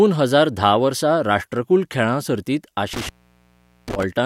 दोन हजार धा वर्सा राष्ट्रकुल खेळां सर्तींत वॉल्टांत